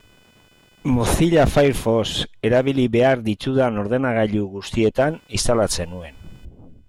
Mozilla Firefox erabili behar ditudan ordenagailu guztietan instalatzen nuen.